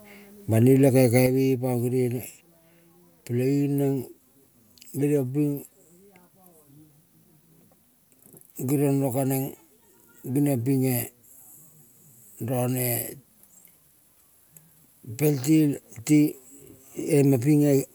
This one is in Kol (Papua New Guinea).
Banei le kaikaime pa gene peleing neng geniong ping geriong rong kaneng, geniong pinge rone pel tele te emapinge